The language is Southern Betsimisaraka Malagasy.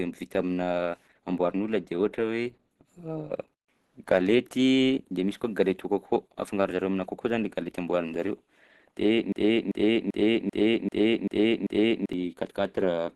vita aminà amboarin'olona de ohatra hoe galety, de misy koa galety au coco afangaro zareo aminà coco zany lay galety amboarin-jareo. De quatre quatre